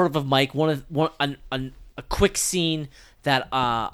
of Mike. One of one an, an, a quick scene that uh,